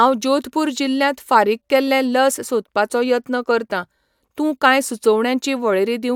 हांव जोधपूर जिल्ल्यांत फारीक केल्लें लस सोदपाचो यत्न करतां, तूं कांय सुचोवण्यांची वळेरी दिवंक